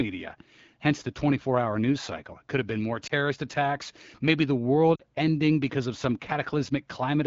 media. Hence the 24 hour news cycle. It could have been more terrorist attacks, maybe the world ending because of some cataclysmic climate